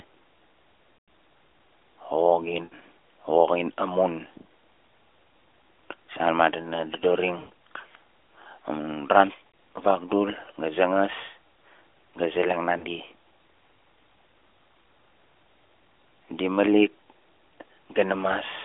woxin woxin amun san madina dodoring amun ran vagdul ga zangas ga zeleng nandi di malik ga na mas